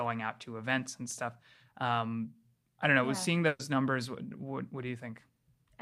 going out to events and stuff. Um, I don't know. Yeah. Seeing those numbers, what, what, what, do you think?